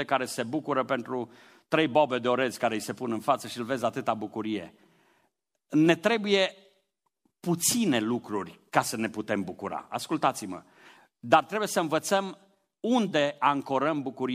care se bucură pentru trei bobe de orez care îi se pun în față și îl vezi atâta bucurie. Ne trebuie puține lucruri ca să ne putem bucura. Ascultați-mă. Dar trebuie să învățăm unde ancorăm bucuria